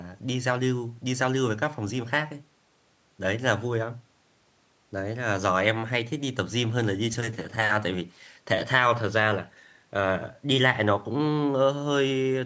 đi giao lưu đi giao lưu với các phòng gym khác ấy đấy là vui lắm đấy là giờ em hay thích đi tập gym hơn là đi chơi thể thao tại vì thể thao thật ra là ờ, đi lại nó cũng ờ, hơi